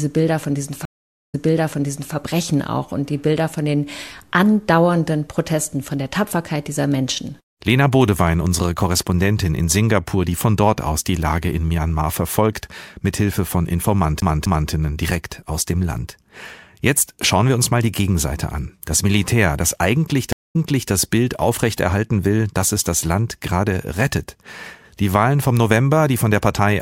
Bilder von diesen Verbrechen auch und die Bilder von den andauernden Protesten, von der Tapferkeit dieser Menschen. Lena Bodewein, unsere Korrespondentin in Singapur, die von dort aus die Lage in Myanmar verfolgt, mit Hilfe von Informantinnen direkt aus dem Land. Jetzt schauen wir uns mal die Gegenseite an. Das Militär, das eigentlich das Bild aufrechterhalten will, dass es das Land gerade rettet. Die Wahlen vom November, die von der Partei